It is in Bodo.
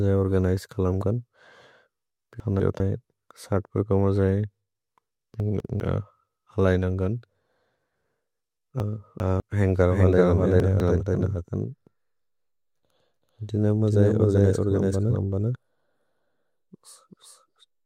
मजए ओर्गनिजे कलम्गन्, पिअ थनैत् सात् पक मजए हलैनन्गन्, हेन्ग्कर् हलैनन् मेअ रैन हकन्, दिन मजए ओर्गनिजे कलम्बन,